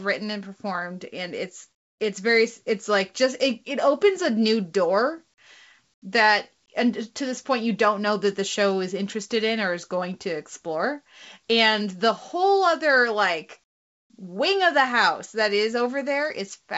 written and performed and it's it's very it's like just it, it opens a new door that and to this point you don't know that the show is interested in or is going to explore and the whole other like wing of the house that is over there is